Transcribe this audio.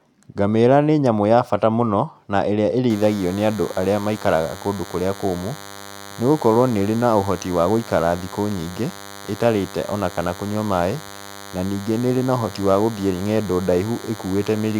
Ngamĩra nĩ nyamũ ya bata mũno, na ĩrĩa ĩrĩithagio nĩ andũ arĩa maikaraga kũndũ kũrĩa kũũmu, nĩ gũkũrwo nĩ ĩrĩ na ũhoti wa gũikara thikũ nyingĩ, ĩtarĩte ona kana kũnyua maaĩ, na ningĩ nĩ ĩrĩ na ũhoti wa gũthiĩ ng'endo ndaihu, ĩkuĩte mĩrigo